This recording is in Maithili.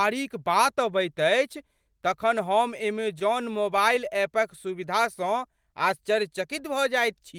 बात अबैत अछि तखन हम एमेजौन मोबाइल ऐपक सुविधासँ आश्चर्यचकित भऽ जाइत